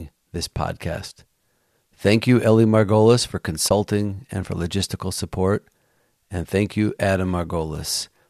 this podcast. Thank you, Ellie Margolis, for consulting and for logistical support. And thank you, Adam Margolis,